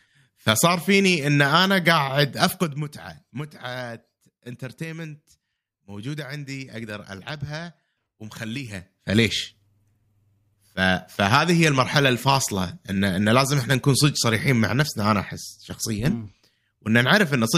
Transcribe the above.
فصار فيني ان انا قاعد افقد متعه متعه انترتينمنت موجوده عندي اقدر العبها ومخليها فليش؟ ف... فهذه هي المرحله الفاصله ان ان لازم احنا نكون صدق صريحين مع نفسنا انا احس شخصيا وان نعرف ان صدق